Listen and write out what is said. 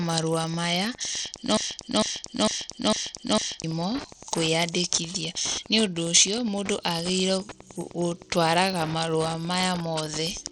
marũa maya no kũimwo kwĩandĩkithia. Nĩ ũndũ ũcio mũndũ agĩrĩirwo gũtwaraga marũa maya mothe.